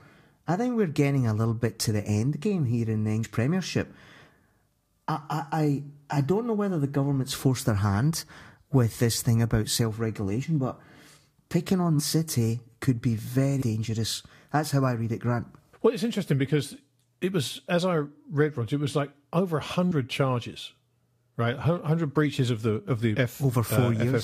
I think we're getting a little bit to the end game here in the English Premiership. I, I, I don't know whether the government's forced their hand with this thing about self regulation, but picking on City could be very dangerous. That's how I read it, Grant. Well, it's interesting because it was, as I read, Roger, it was like over 100 charges, right? 100 breaches of the of the F, over four uh, years.